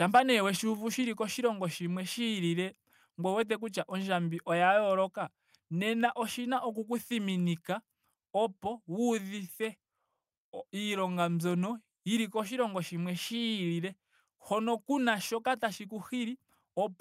Shampa nee weshi uvu shili koshilongo shimwe shiilile. ngoye owu wete kutya ondjambi oya yooloka. nena oshina oku ku thiminika opo wuudhithe iilonga mbyono yili koshilongo shimwe shiilile hono. hoka kuna shoka tashi ku hili opo